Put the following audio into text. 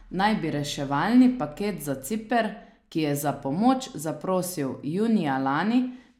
naj bi reševalni paket za Ciper, ki je za pomoč zaprosil junija lani,